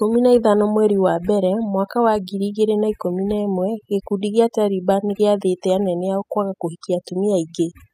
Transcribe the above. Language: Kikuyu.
ikũmi na ithano mweri wa mbere mwaka wa ngiri igĩrĩ na ikũmi na ĩmwe gĩkundi gĩa Taliban nĩgĩathĩte anene ao kwaga kũhikia atumia aingĩ.